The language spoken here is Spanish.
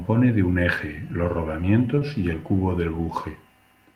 compone de un eje, los rodamientos y el cubo del buje.